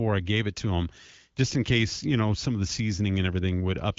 I gave it to him, just in case you know some of the seasoning and everything would upset